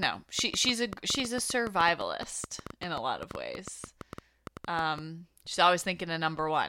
know, she she's a she's a survivalist in a lot of ways. Um she's always thinking of number 1,